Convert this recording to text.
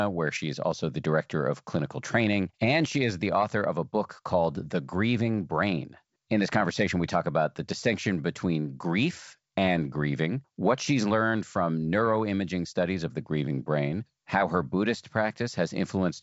where she is also the director of clinical training. And she is the author of a book called The Grieving Brain. In this conversation, we talk about the distinction between grief and grieving, what she's learned from neuroimaging studies of the grieving brain, how her Buddhist practice has influenced